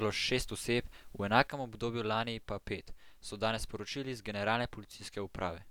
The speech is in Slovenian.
šest oseb, v enakem obdobju lani pa pet, so danes sporočili z Generalne policijske uprave.